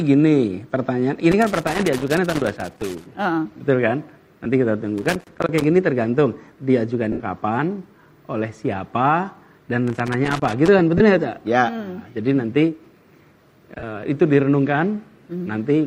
gini pertanyaan. Ini kan pertanyaan diajukannya tahun 21. Uh. -huh. Betul kan? Nanti kita tunggu kan. Kalau kayak gini tergantung diajukannya kapan, oleh siapa, dan rencananya apa. Gitu kan, betul ya, Cak? Ya. Hmm. Jadi nanti uh, itu direnungkan. Hmm. Nanti